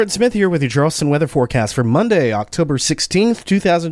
Smith here with your Charleston weather forecast for Monday, October 16th,